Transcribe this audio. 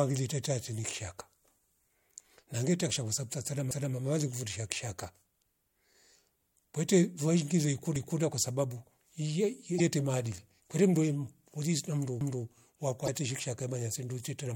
riliteta yateli kishaka na ngete aksha kusa tatari mamari kufundisha kishaka mbwete vulai ngiri ikunda kwasabu iye- ye- yeyetem maadili kwere mbweim kuriswa mndu wakwa shati zishki kishaka manyasindu tira